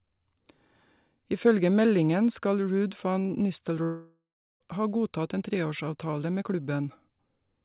Ifølge meldingen skal Ruud van Nistelrooy ha godtatt en treårsavtale med klubben.